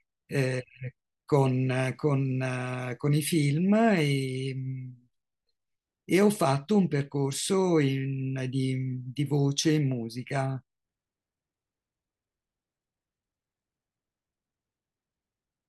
eh, con, con, eh, con i film e, e ho fatto un percorso in- di, di voce in musica.